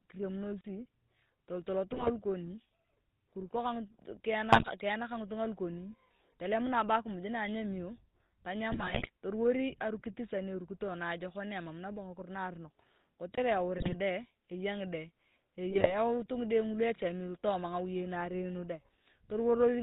kiriamunosi toluto lotunga lokon kinamunos keyana ka ngitunga lukoni tolemunae bo akimuj na enyamio tanyamae toruwor arukit sasa ne erukitoe nae mam nabo ngakiro naaronok kotere auri ngide eya ngide yautu ngide ngulu echami tooma ngawiyei naarei nudae toruworos